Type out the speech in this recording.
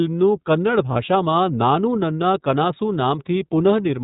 ફિલ્મનું કન્નડ ભાષામાં 'નાનૂ નન્ના કનાસુ' નામથી પુનઃનિર્માણ